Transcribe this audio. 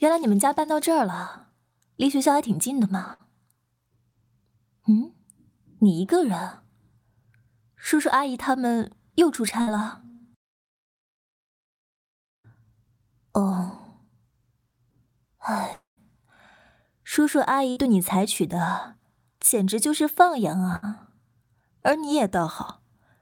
原来你们家搬到这儿了，离学校还挺近的嘛。嗯，你一个人，叔叔阿姨他们又出差了。哦，哎，叔叔阿姨对你采取的简直就是放羊啊，而你也倒好，